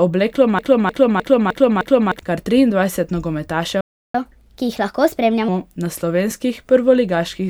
obleklo kar triindvajset nogometašev, ki jih lahko spremljamo na slovenskih prvoligaških